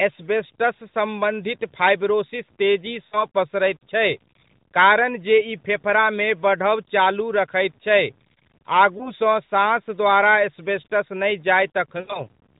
Asbestos सम्बन्धित fibrosis तेजीसँ पसरैत छै कारण जे ई फेफड़ामे बढ़ब चालू रखैत छै, आगूसँ साँस द्वारा एस्बेस्टस नहि जाय तखनहुँ।